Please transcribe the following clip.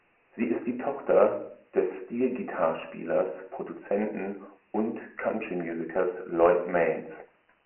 Sie ist die Tochter des Steel-Guitar-Spielers, Produzenten und Country-Musikers Lloyd Maines.